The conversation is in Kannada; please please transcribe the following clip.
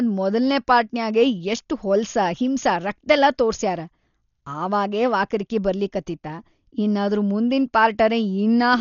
ಮೊದಲ್ನೇ ಪಾರ್ಟನ್ಯಾಗೇ ಎಷ್ಟ ಹೊಲ್ಸ ಹಿಂಸಾ ರಕ್ತೆಲ್ಲಾ ತೋರ್ಸ್ಯಾರ‌, ಆವಾಗೇ ವಾಕರಕಿ ಬರ್ಲಿಕತ್ತಿತ್ತಾ ಇನ್‌ ಅದ್ರ ಮುಂದಿನ್‌ ಪಾರ್ಟರೇ ಇನ್ನಾ